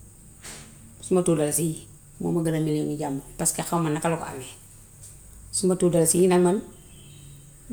suma two dalasi yii moo ma gënal milyoŋi jàmbur paska xaw ma naka la ko amee. Suma two dalasi yii nag man